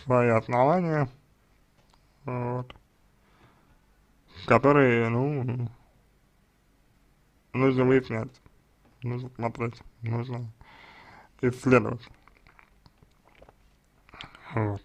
свои основания, вот, которые, ну, нужно выяснять, нужно смотреть, нужно исследовать. Вот.